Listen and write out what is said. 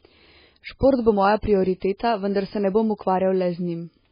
Šport bo moja prioriteta, vendar se ne bom ukvarjal le z njim.